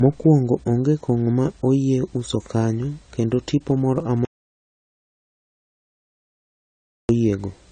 Mokwongo onge kong`o ma oyie uso kanyo kendo tipo moro amora oyiego.